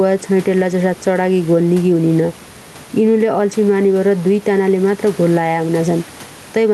छैटेल्लो जसा चणागी घोल निगी हुनीन । यिनुले अल्सी मानीवर दुइ तानाले मात्र घोल लाया हुनाछन्। तै